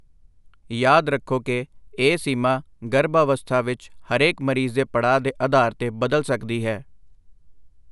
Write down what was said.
ਯਾਦ ਰੱਖੋ ਕਿ, ਇਹ ਸੀਮਾ ਗਰਭ ਅਵਸਥਾ ਵਿੱਚ ਹਰੇਕ ਮਰੀਜ਼ ਦੇ ਪੜਾਅ ਦੇ ਅਧਾਰ ਤੇ ਬਦਲ ਸਕਦੀ ਹੈ।